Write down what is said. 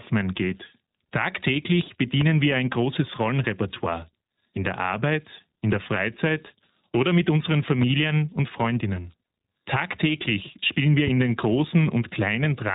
Goffman geht. Tagtäglich bedienen wir ein großes Rollenrepertoire. In der Arbeit, in der Freizeit oder mit unseren Familien und Freundinnen. Tagtäglich spielen wir in den großen und kleinen